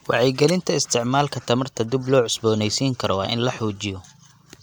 Wacyigelinta isticmaalka tamarta dib loo cusbooneysiin karo waa in la xoojiyo.